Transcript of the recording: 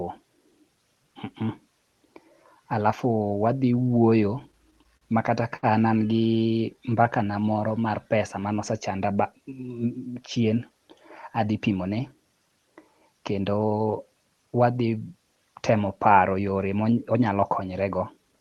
Alafu wadhi wuoyo makata ka an an gi mbakana moro mar pesa manosechanda chien, adhi pimone kendo wadhi temo paro yore monyalo konyrego.